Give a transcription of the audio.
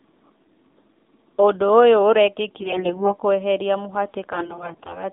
ũndũ ũyũ ũrekĩkire nĩguo kweheria mũhatĩkano gatagatĩ